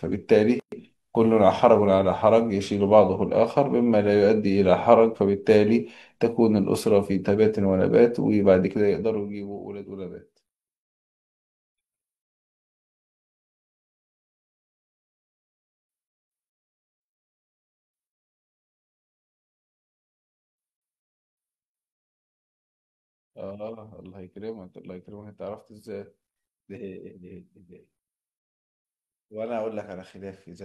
فبالتالي كلنا حرج على حرج يشيل بعضه الاخر مما لا يؤدي الى حرج فبالتالي تكون الاسره في تبات ونبات وبعد كده يقدروا يجيبوا اولاد ونبات اه الله يكرمك الله يكرمك انت عرفت ازاي وانا اقول لك على خلافي ذات